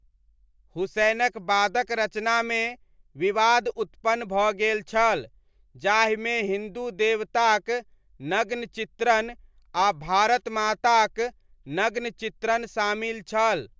हुसैनक बादक रचनामे विवाद उत्पन्न भऽ गेल छल, जाहिमे हिन्दू देवताक नग्न चित्रण, आ भारत माताक नग्न चित्रण शामिल छल।